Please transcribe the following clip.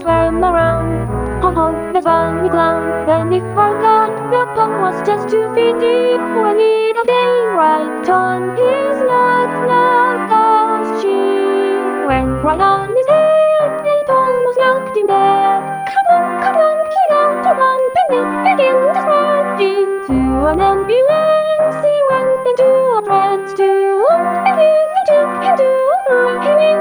swim around, oh ho, the funny clown. Then he forgot the pond was just two feet deep. When it a day right on his not not as she went right on his head. It almost knocked him dead. Come on, come on, he out to run, pin it, begin to spread into an ambulance.